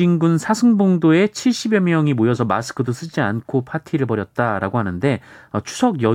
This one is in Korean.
옹진군 사승봉도에 70여 명이 모여서 마스크도 쓰지 않고 파티를 벌였다라고 하는데 어, 추석